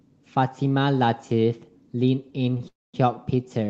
Fatimah Lateef Lim Eng Hock Peter